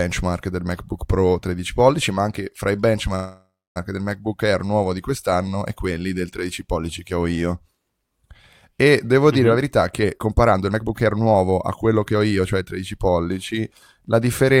benchmark del MacBook Pro 13 pollici, ma anche fra i benchmark del MacBook Air nuovo di quest'anno e quelli del 13 pollici che ho io. E devo dire mm-hmm. la verità che comparando il MacBook Air nuovo a quello che ho io, cioè il 13 pollici, la differenza